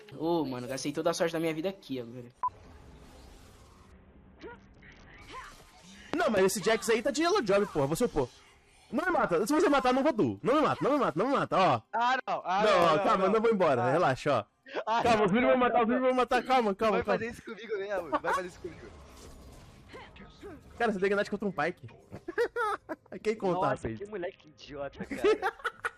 Ô, oh, mano, gastei toda a sorte da minha vida aqui agora. Não, mas esse Jax aí tá de yellow job, porra. Você, pô. Não me mata. Se você matar, não vou do Não me mata, não me mata, não me mata, ó. Ah, não. Ah, não, não, calma, não, não vou embora. Ah. Relaxa, ó. Ah, calma, não, os meninos vão matar, os meninos vão matar. Calma, calma. Vai fazer isso comigo mesmo. Vai fazer isso comigo. Cara, você é deu Ignite contra um Pike. Quem contar Nossa, fez? que moleque idiota, cara.